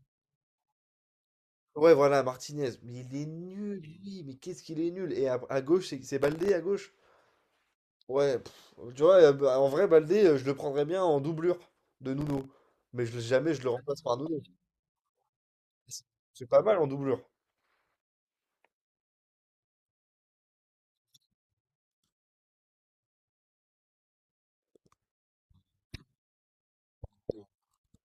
Ouais, voilà, Martinez. Mais il est nul, lui. Mais qu'est-ce qu'il est nul. Et à, à gauche, c'est c'est Baldé à gauche. Ouais, pff, tu vois, euh, bah, en vrai, Baldé, euh, je le prendrais bien en doublure de Nuno. Mais je, jamais je le remplace par Nuno. C'est c'est pas mal en doublure.